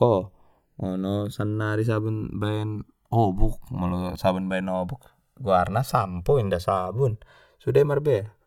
ono sannari sabun baen obuk molo sabun baen obuk goarna sampo inda sabun sude marbeda